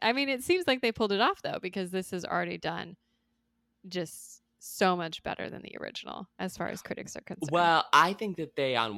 I mean, it seems like they pulled it off though, because this is already done, just so much better than the original as far as critics are concerned. Well, I think that they on